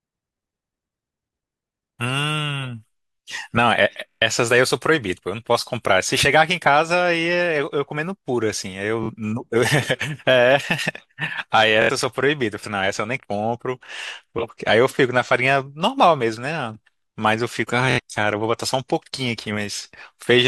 Hum. Não, é- essas daí eu sou proibido, pô. Eu não posso comprar. Se chegar aqui em casa, aí é- eu, eu comendo puro, assim. Aí Eu, nu- eu, é. Aí essa eu sou proibido. Eu falo, Não, essa eu nem compro. porque- Aí eu fico na farinha normal mesmo, né? Mas eu fico, ai, cara, eu vou botar só um pouquinho aqui, mas